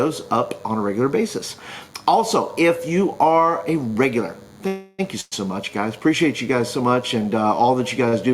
up on a regular basis. Also, if you are a regular, thank you so much, guys. Appreciate you guys so much and uh, all that you guys do